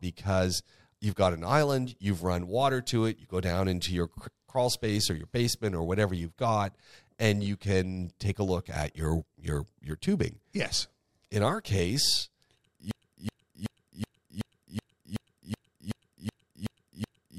because you've got an island, you've run water to it, you go down into your crawl space or your basement or whatever you've got, and you can take a look at your your your tubing. Yes. In our case, you've copper's